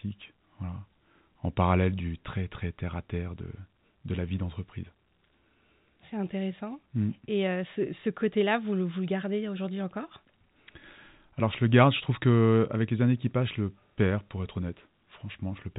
voilà. en parallèle du très très terre à terre de, de la vie d'entreprise. C'est intéressant. Mm. Et euh, ce, côté-là, vous, le, gardez aujourd'hui encore Alors je le garde, je trouve qu'avec les années qui passent, je le perds, pour être honnête. Franchement, je le